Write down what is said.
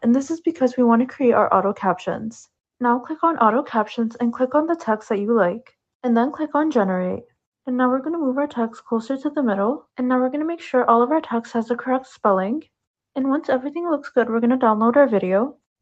and this is because we want to create our auto captions. Now click on auto captions and click on the text that you like, and then click on generate. And now we're going to move our text closer to the middle, and now we're going to make sure all of our text has the correct spelling. And once everything looks good, we're going to download our video.